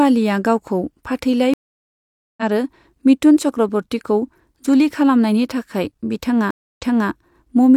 बालिया गावखौ फाथैलाइ आरो मिथुन चक्र'बर्तिखौ जुलि खालामनायनि थाखाय बिथाङा